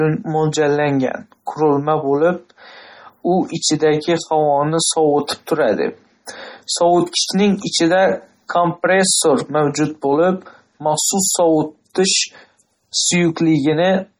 mo'ljallangan qurilma bo‘lib, u ichidagi havoni sovitib turadi. Sovutgichning ichida kompressor mavjud bo‘lib, maxsus sovutish suyuqligini